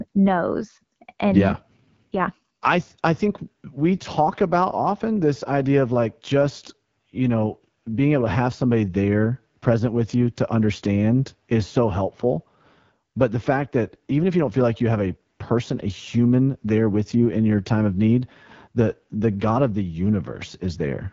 knows and yeah yeah i th- i think we talk about often this idea of like just you know being able to have somebody there present with you to understand is so helpful but the fact that even if you don't feel like you have a person, a human there with you in your time of need, the the God of the universe is there.